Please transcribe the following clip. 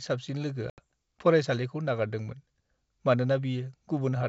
साबसिन लोगोआ फरायसालिखौ नागारदोंमोन मानोना बियो गुबुन